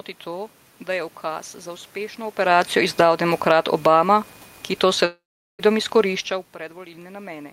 moti to, da je ukaz za uspešno operacijo izdal demokrat Obama, ki to pridom izkorišča v predvolilne namene.